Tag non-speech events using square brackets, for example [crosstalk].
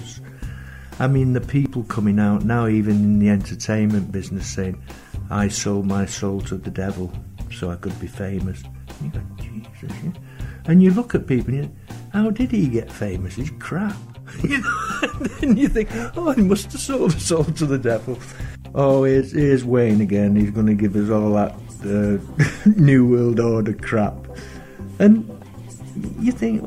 I mean, the people coming out now, even in the entertainment business, saying, I sold my soul to the devil so I could be famous. And you go, Jesus. Yeah. And you look at people and you how did he get famous? He's crap. [laughs] and then you think, oh, he must have sold his soul to the devil. Oh, here's, here's Wayne again. He's going to give us all that uh, [laughs] New World Order crap. And you think,